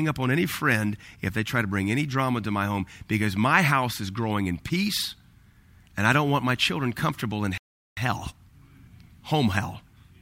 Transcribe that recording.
up on any friend if they try to bring any drama to my home because my house is growing in peace and I don't want my children comfortable in hell. Home hell,